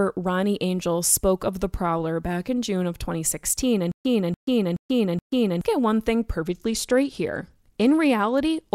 Ronnie Angel spoke of The Prowler back in June of 2016 and get one thing perfectly straight here. In reality,